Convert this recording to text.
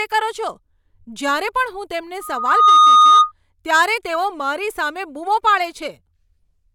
કરો છો? જ્યારે પણ હું તેમને સવાલ પૂછું છું ત્યારે તેઓ મારી સામે બૂમો પાડે છે.